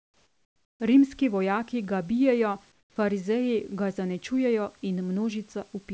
Rimski vojaki ga bijejo, farizeji ga zaničujejo in množica